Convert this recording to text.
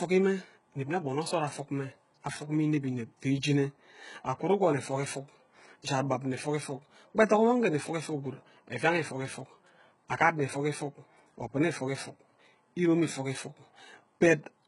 afuki mme agbono nsod afuk mme ineb ineb se ijene akuri gor nni ifuk ifuk jak gbab ini ifuk ifuk gba ehtok ewe ije ifuk ifuk gwod mme eviang ifuk ifuk obuna ifuk ifuk agad nne ifuk ifuk obun ifuk ifuk iromi ifuk ifuk but